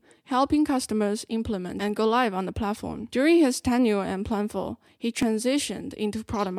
helping customers implement and go live on the platform. During his tenure at Planful, he transitioned into product